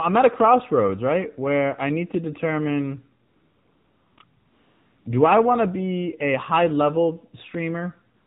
I'm at a crossroads, right, where I need to determine: Do I want to be a high level streamer?